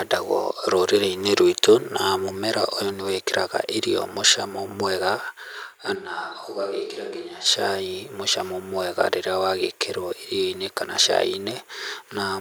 ũhandagwo rũrĩrĩ-inĩ rwitũ, na mũmera ũyũ nĩ wĩkĩraga irio mũcamo mwega, na ũgagĩkĩra nginya cai mũcamo mwega rĩrĩa wagikĩrwo irio-inĩ kana cai-inĩ. Na